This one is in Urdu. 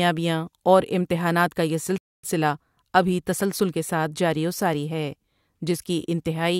کامیابیاں اور امتحانات کا یہ سلسلہ ابھی تسلسل کے ساتھ جاری وساری ہے جس کی انتہائی